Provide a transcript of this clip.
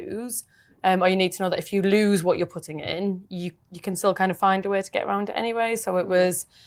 lose. Um, or you need to know that if you lose what you're putting in, you you can still kind of find a way to get around it anyway. So it was